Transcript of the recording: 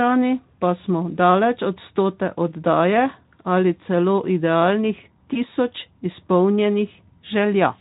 strani pa smo daleč od stote oddaje ali celo idealnih tisoč izpolnjenih želja ...